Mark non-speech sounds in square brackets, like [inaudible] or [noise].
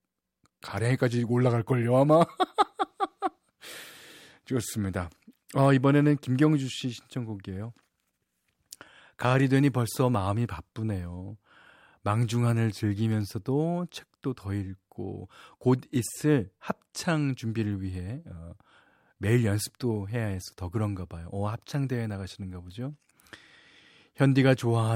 가래까지 올라갈걸요, 아마. [laughs] 좋습니다. 어, 이번에는 김경주 씨 신청곡이에요. 가을이 되니 벌써 마음이 바쁘네요. 망중한을 즐기면서도 책도 더 읽고 곧 있을 합창 준비를 위해 어, 매일 연습도 해야 해서 더 그런가 봐요. 어, 합창대회 나가시는가 보죠. 현디가 좋아하는